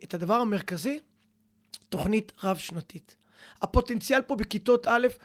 את הדבר המרכזי, תוכנית רב-שנתית. הפוטנציאל פה בכיתות א',